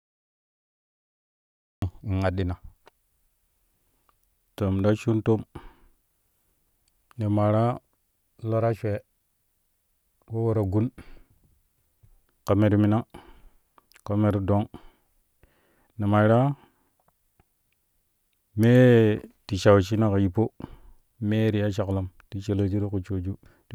aɗɗina too min la shuun toom, ne maara lo ta shwee ko we-ta-gun ka me ti muna ka me ti dong ne mairaa mee ti sha wesshina ka yippo mee ti ya shaklom ti shallajuo fi ku shooju ti